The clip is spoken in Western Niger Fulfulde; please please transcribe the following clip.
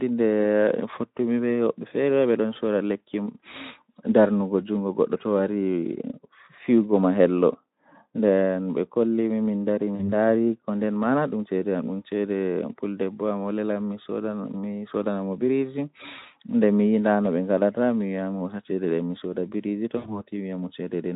kanjum woni haa wodi fijide mootaaji jei be hawrata be gongonji madaraaji do woodi nobe fiyirta dum warta bvana moota